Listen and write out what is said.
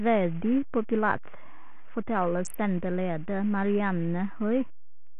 veldig populært, forteller senterleder Marianne Høi.